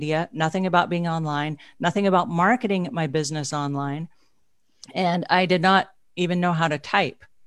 media, nothing about being online, nothing about marketing my business online. And I did not even know how to type.